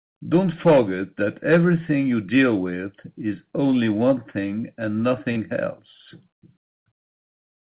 Don't forget that everything you deal with is only one thing and nothing else.